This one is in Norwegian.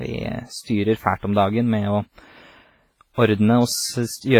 vi styrer fælt om dagen med å ordne og sest